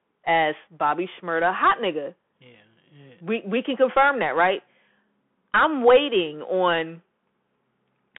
as Bobby Shmurda Hot Nigga. Yeah, yeah. We we can confirm that, right? I'm waiting on